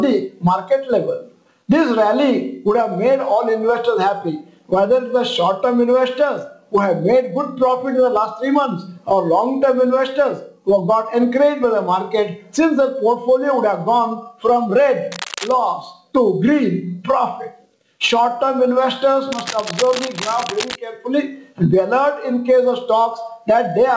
the market level. This rally would have made all investors happy, whether it was short-term investors who have made good profit in the last three months or long-term investors who got encouraged by the market since their portfolio would have gone from red loss to green profit. Short-term investors must observe the graph very carefully and be alert in case of stocks that they